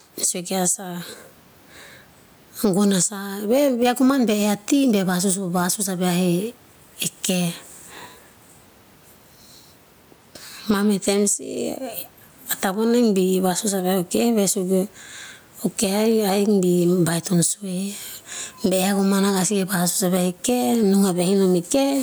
sue ka yiah sah, a gon asah, veh, ve koman be e a ti be vasus- vasus aviah e ekoh. Ma meh tom sih, a tavon ahik bi i vasus eviah o koh ve suk o, o koh ahi- ahik bi baiton sue. Be e koman akah seke vasus e keh nung aviah enom e keh.